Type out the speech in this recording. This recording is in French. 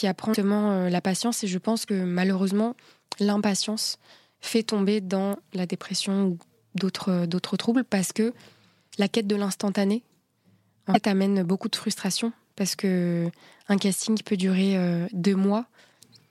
apprend justement euh, la patience et je pense que malheureusement, l'impatience fait tomber dans la dépression ou d'autres, d'autres troubles parce que la quête de l'instantané, en fait, amène beaucoup de frustration parce que un casting peut durer euh, deux mois,